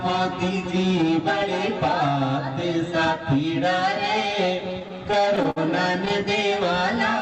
मोदी जी बड़े बात साथी डरे कोरोना ने देवाला